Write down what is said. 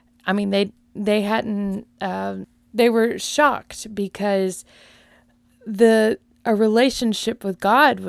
I mean, they they hadn't. Uh, they were shocked because the a relationship with God